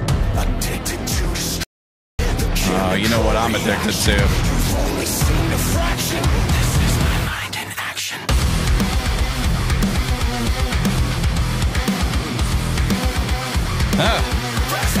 Oh, you know what I'm addicted to.